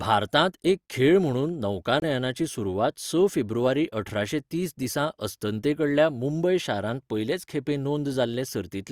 भारतांत एक खेळ म्हणून नौकानयनाची सुरवात स फेब्रुवारी अठराशे तीस दिसा अस्तंते कडल्या मुंबय शारांत पयलेच खेपे नोंद जाल्ले सर्तींतल्यान